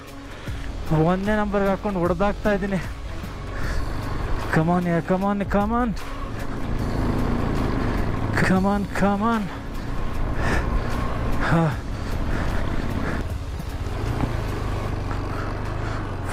वे number हकड़दाता come on yeah come on come on come on कमान